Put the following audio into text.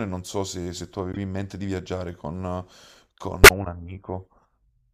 Non so se, se tu avevi in mente di viaggiare con, con un amico.